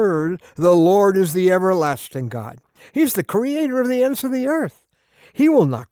heard, the Lord is the everlasting God? He's the creator of the ends of the earth. He will not